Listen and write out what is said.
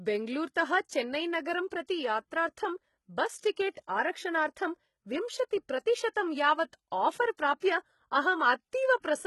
बेङ्गलूरुतः चेन्नैनगरं प्रति यात्रार्थं बस् टिकेट् आरक्षणार्थं विंशतिप्रतिशतं यावत् आऴर् प्राप्य अहं अतीव